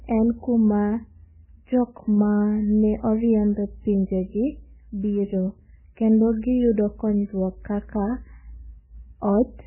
en kuma jok maneoriemb e pinjegi biro. Kendo giyudo konyruok kaka, ot,